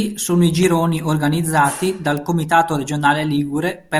sono i gironi organizzati dal Comitato Regionale Ligure per